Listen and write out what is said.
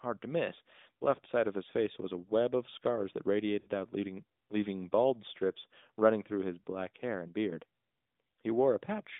hard to miss. The left side of his face was a web of scars that radiated out, leading, leaving bald strips running through his black hair and beard. He wore a patch